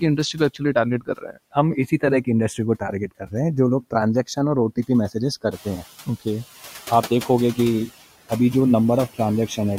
की इंडस्ट्री को actually target कर रहे हैं हम इसी तरह की इंडस्ट्री को टारगेट कर रहे हैं जो लोग ट्रांजेक्शन और ओ टी पी मैसेजेस करते हैं ओके okay. आप देखोगे कि अभी जो नंबर ऑफ ट्रांजेक्शन है